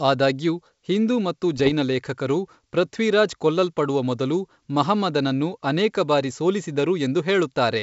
ಆದಾಗ್ಯೂ, ಹಿಂದೂ ಮತ್ತು ಜೈನ ಲೇಖಕರು ಪೃಥ್ವಿರಾಜ್ ಕೊಲ್ಲಲ್ಪಡುವ ಮೊದಲು ಮಹಮ್ಮದನನ್ನು ಅನೇಕ ಬಾರಿ ಸೋಲಿಸಿದರು ಎಂದು ಹೇಳುತ್ತಾರೆ.